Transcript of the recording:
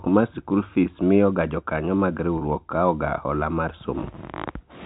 mar sikul fis miyo ga jokanyo mag riwruok kawo ga hola mar somo